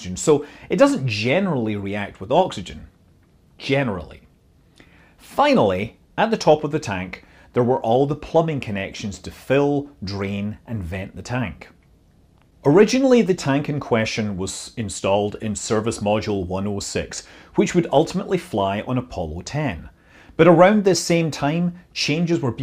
so it doesn't generally react with oxygen. Generally. Finally, at the top of the tank, there were all the plumbing connections to fill, drain and vent the tank. Originally, the tank in question was installed in Service Module 106, which would ultimately fly on Apollo 10. But around this same time, changes were